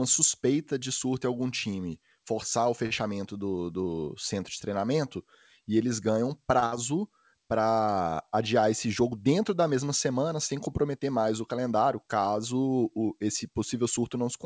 suspeita de surto em algum time forçar o fechamento do, do centro de treinamento e eles ganham prazo para adiar esse jogo dentro da mesma semana sem comprometer mais o calendário, caso o, esse possível surto não se